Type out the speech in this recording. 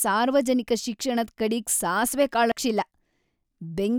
ಸಾರ್ವಜನಿಕ ಶಿಕ್ಷಣದ್‌ ಕಡಿಗ್ ಸಾಸ್ವೆ ಕಾಳಷ್ಟೂ ಲಕ್ಷಿಲ್ಲ, ಬೆಂಕಿ‌